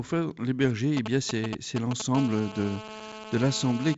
fond, les bergers, eh bien, c'est, l'ensemble de, de l'assemblée